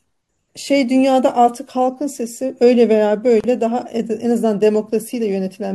şey dünyada artık halkın sesi öyle veya böyle daha ed- en azından demokrasiyle yönetilen